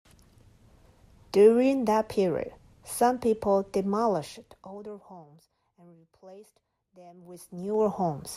During that period some people demolished older homes and replaced them with newer homes.